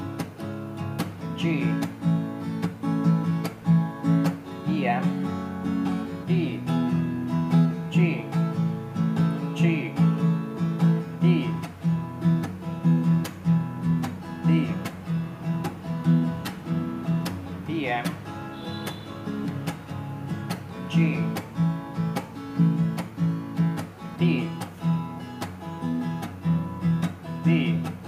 G, E, M, D, G, G, D, D, D, M, G, D, D,